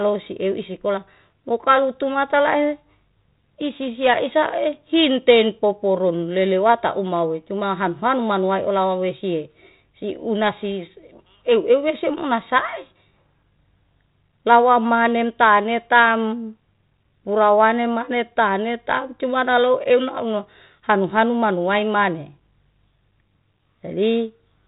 nanalosi euw isikola, mukalu tumata lae isisia isae hinte poporono lelewata umawe. Cuma hanu-hanu manuwae olawa wehsie, si unas si euw-euw wese muna sae. Lauwa manenta netaem urawane mane tane-tane taem, cuma nalaou eunarno hanu-hanu manuain mane. jadi